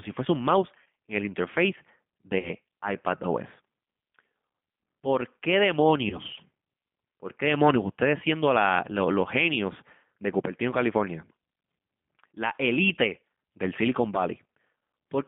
si fuese un mouse en el interface de iPad OS. ¿Por qué demonios? ¿Por qué demonios? Ustedes siendo los genios de Cupertino, California, la elite del Silicon Valley, ¿por